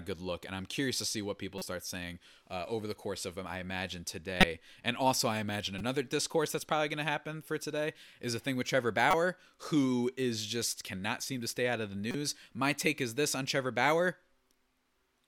good look, and I'm curious to see what people start saying uh, over the course of them. I imagine today, and also I imagine another discourse that's probably going to happen for today is a thing with Trevor Bauer, who is just cannot seem to stay out of the news. My take is this on Trevor Bauer: